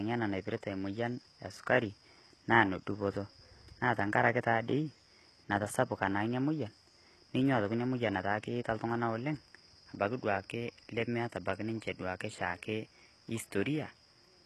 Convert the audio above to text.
kiteng'ena naipirrta emoyian esukari naa nodupoto, naa tang'araki taa dei natasapuka naa nia moyian nenua atoki nia moyian ataa keeta iltung'ana oleng abaki duake lemeeta abaki ninchee duake shaake historia